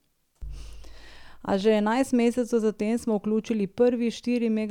A že enajst mesecev za tem smo vključili prvi štiri